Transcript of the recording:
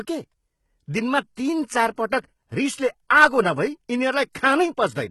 के? दिनमा तिन, चारपटक रिसले आगो नभई यिनीहरूलाई खानै पच्दैन।